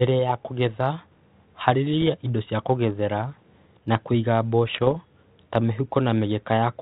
Mbere ya kũgetha, harĩria indo cia kũgethera na kũiga mboco ta mĩhuko na mĩgeka ya